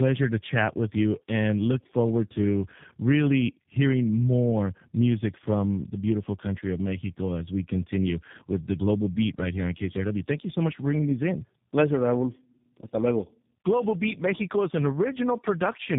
pleasure to chat with you and look forward to really hearing more music from the beautiful country of Mexico as we continue with the global beat right here on KCRW. Thank you so much for bringing these in. Pleasure, Raul. Hasta luego. Global Beat Mexico is an original production